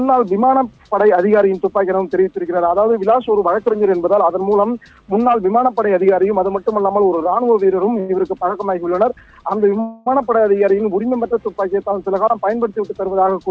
முன்னாள் விமானப்படை அதிகாரியின் எனவும் தெரிவித்திருக்கிறார் அதாவது விலாஸ் ஒரு வழக்கறிஞர் என்பதால் அதன் மூலம் முன்னாள் விமானப்படை அதிகாரியும் அது மட்டுமல்லாமல் ஒரு ராணுவ வீரரும் இவருக்கு பழக்கமாகியுள்ளனர் அந்த விமானப்படை அதிகாரியின் உரிமை பெற்ற துப்பாக்கியை தான் சில காலம் பயன்படுத்தி விட்டு தருவதாக